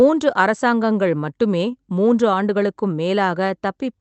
மூன்று அரசாங்கங்கள் மட்டுமே மூன்று ஆண்டுகளுக்கும் மேலாக